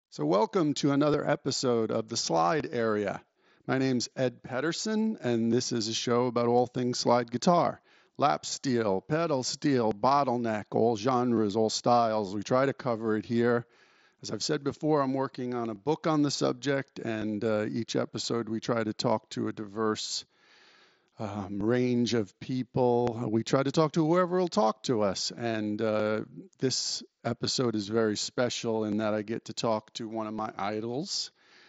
So, welcome to another episode of The Slide Area. My name's Ed Pedersen, and this is a show about all things slide guitar lap steel, pedal steel, bottleneck, all genres, all styles. We try to cover it here. As I've said before, I'm working on a book on the subject, and uh, each episode we try to talk to a diverse um, range of people. We try to talk to whoever will talk to us. And uh, this episode is very special in that I get to talk to one of my idols,